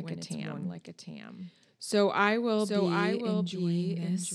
when it's worn like a tam. So I will be